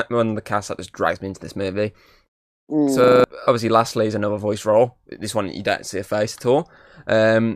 of the cast that just drags me into this movie. Mm. So obviously, lastly is another voice role. This one you don't see a face at all. Um,